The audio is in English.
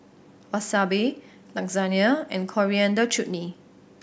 Wasabi Lasagne and Coriander Chutney